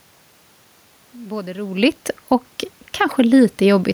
både roligt och kanske lite jobbigt